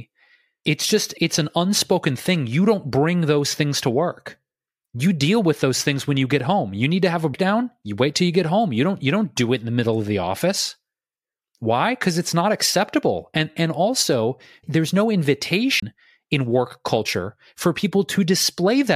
it's just, it's an unspoken thing. You don't bring those things to work. You deal with those things when you get home. You need to have a breakdown. You wait till you get home. You don't, you don't do it in the middle of the office. Why? Because it's not acceptable. And and also there's no invitation in work culture for people to display that